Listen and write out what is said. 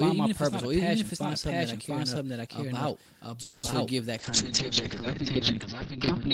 find my purpose, or even if it's not a passion, find something that I care enough about to give that kind of attention. Because I've been given companies